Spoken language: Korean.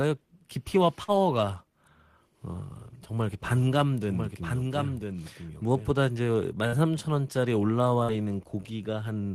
깊이와 파워가 어, 정말 이렇게 반감된 느낌이었고요. 무엇보다 이제 만 삼천 원짜리 올라와 있는 고기가 한